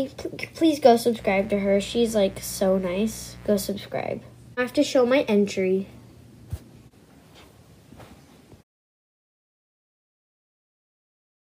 please go subscribe to her. She's like so nice. Go subscribe. I have to show my entry.